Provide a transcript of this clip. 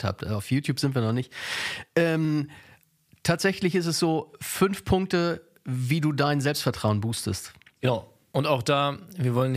habt. Auf YouTube sind wir noch nicht. Ähm, tatsächlich ist es so, fünf Punkte, wie du dein Selbstvertrauen boostest. Genau. Und auch da, wir wollen